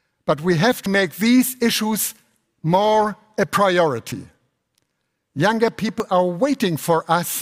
But we have to make these issues more a priority. Younger people are waiting for us